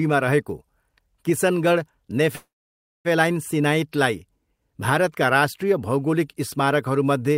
रहेको किसनगढ नेफेलाइन सिनाइटलाई भारतका राष्ट्रिय भौगोलिक स्मारकहरूमध्ये